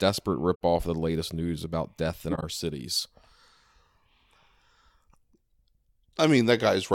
desperate ripoff of the latest news about death in our cities. I mean, that guy's